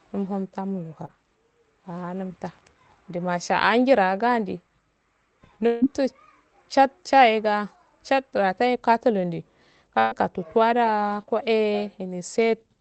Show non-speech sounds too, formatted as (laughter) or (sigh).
ulumtahaluwa aha wumtta du masha njirangandi numdu tcha tchayega tchad etta etakolodu kato katotuwa (noise) dah kohey iniset